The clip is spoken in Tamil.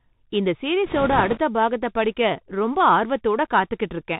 இந்த சீரிஸோட அடுத்த பாகத்த படிக்க ரொம்ப ஆர்வத்தோட காத்துக்கிட்டு இருக்கேன்.